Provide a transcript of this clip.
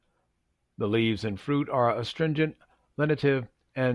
The leaves and fruit are astringent, lenitive and